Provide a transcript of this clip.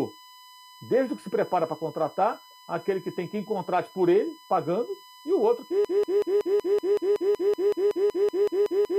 por desde o que se prepara para contratar, aquele que tem quem contrate por ele, pagando, e o outro que